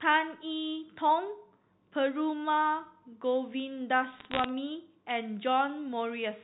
Tan E Tong Perumal Govindaswamy and John Morrice